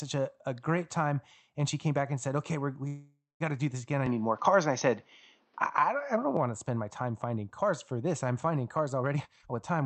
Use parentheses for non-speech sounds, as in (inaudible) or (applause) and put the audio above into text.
such a, a great time. And she came back and said, "Okay, we got to do this again. I need more cars." And I said, "I, I don't, I don't want to spend my time finding cars for this. I'm finding cars already (laughs) all the time.